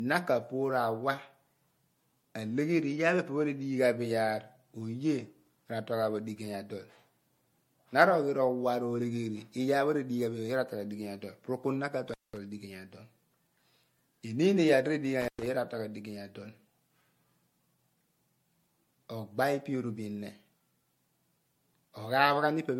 na ka poor awa dieghari iyaar pho epe radighi ghan bo ku oye ratol ghan bo digey adol na ra oghi owa rolaghoo iyaar pho redigh ghan bo iyaar di oye ka tol digey adol pusunan na ka di digey adol iimiin iyaar di redighi oye ka tol digay adol ogbo ipe eru bo ihne